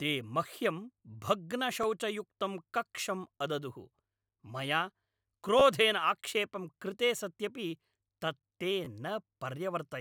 ते मह्यं भग्नशौचयुक्तं कक्षम् अददुः, मया क्रोधेन आक्षेपं कृते सत्यपि, तत् ते न पर्यवर्तयन्।